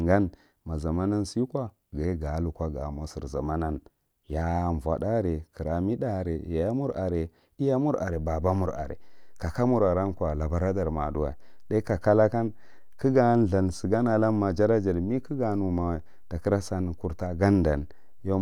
gan ma zaman siko gaye ga luko ga mo sir zamanam ya a are yayatha are cotha are kiramitha are yayamur are, iyamur are ɓaɓa mur are kaka mur are ran laɓara dar ma adiwa tha kaka lakan kaga gham, sugan along ma ja da jadi me kaeja numawa ta kirra san kur tagatdan yau